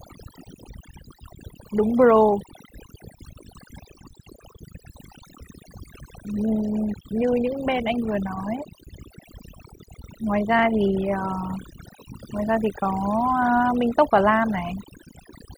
đúng bro, Ừm, như những bên anh vừa nói. Ngoài ra thì ờ, ngoài ra thì có ờ, Minh Tốc và Lam này,